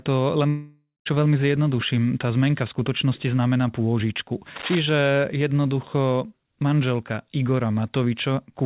to. Len veľmi zjednoduším. Tá zmenka v skutočnosti znamená pôžičku. Čiže jednoducho manželka Igora Matoviča